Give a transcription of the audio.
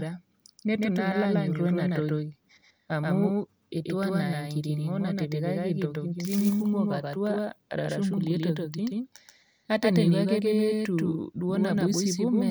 Nitu naa alo anyoru ena toki amu itu ena enkiring'o natipikaki ntokitin kumok atua arashu nkulie tokitin natinipika pee etu duo nabo isipu